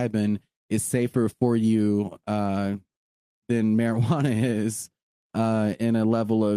is safer for you uh, than marijuana is uh, in a level of